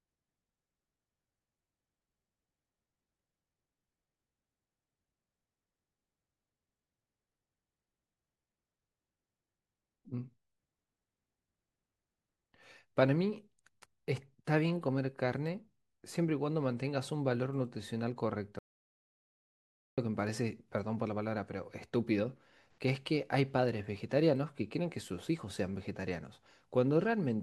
Mm. Para mí, Está bien comer carne siempre y cuando mantengas un valor nutricional correcto. que me parece, perdón por la palabra, pero estúpido, que es que hay padres vegetarianos que quieren que sus hijos sean vegetarianos, cuando realmente